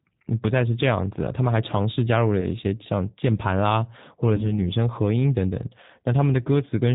不再是这样子了，他们还尝试加入了一些像键盘啦，或者女生合音等等。那他们的歌词跟